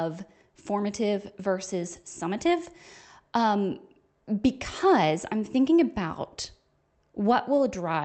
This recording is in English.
of formative versus summative um, because i'm thinking about what will drive